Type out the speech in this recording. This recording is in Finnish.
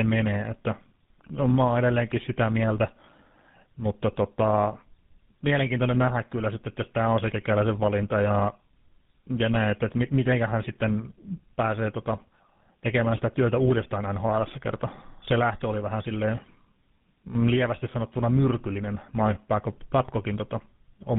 menee, että no, mä oon edelleenkin sitä mieltä, mutta tota, mielenkiintoinen nähdä kyllä sitten, että jos tämä on se kekäläisen valinta ja, ja näin, että, että miten hän sitten pääsee tota, tekemään sitä työtä uudestaan nhl kerta. Se lähtö oli vähän silleen lievästi sanottuna myrkyllinen Mike Babcockin tota,